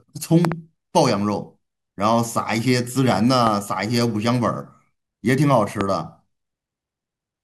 葱爆羊肉，然后撒一些孜然呐、撒一些五香粉儿，也挺好吃的。